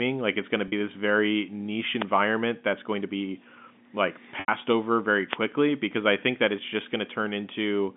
Like it's going to be this very niche environment that's going to be like passed over very quickly because I think that it's just going to turn into